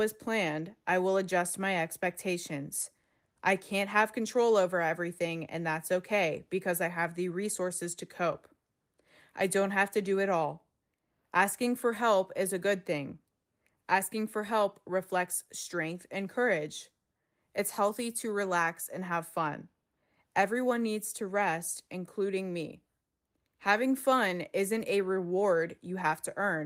as planned, I will adjust my expectations. I can't have control over everything, and that's okay because I have the resources to cope. I don't have to do it all. Asking for help is a good thing. Asking for help reflects strength and courage. It's healthy to relax and have fun. Everyone needs to rest, including me. Having fun isn't a reward you have to earn.